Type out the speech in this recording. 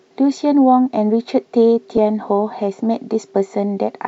Lucien Wang and Richard Tay Tian Hoe has met this person that